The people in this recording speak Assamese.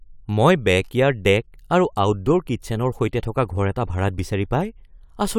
মই বেকয়াৰ্ড ডেক আৰু আউটডৰ কিটছেনৰ সৈতে থকা ঘৰ এটা ভাড়াত বিচাৰি পাই